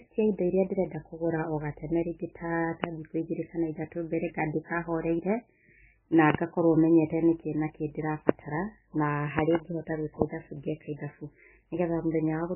ya indo iria ndĩrenda kũgũra ogatene rĩngĩ ta ta thikũ igĩrĩ kana ithatũ mbere ngandĩka horeire, na ngakorwo menyete nĩ kĩ na kĩ ndĩrabatara, na harĩa ingĩhota gwĩka ithabu ngeka ithabu, nigetha mũthenya wa